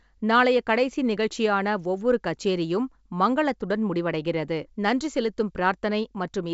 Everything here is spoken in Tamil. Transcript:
நாளைய கடைசி நிகழ்ச்சியான ஒவ்வொரு கச்சேரியும் மங்களத்துடன் முடிவடைகிறது. நன்றி செலுத்தும் பிரார்த்தனை மற்றும்